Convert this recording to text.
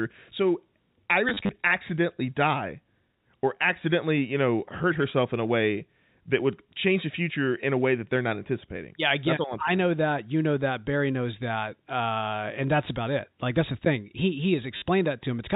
So Iris could accidentally die, or accidentally, you know, hurt herself in a way that would change the future in a way that they're not anticipating. Yeah, I get. I know that you know that Barry knows that, uh, and that's about it. Like that's the thing. He he has explained that to him. It's kind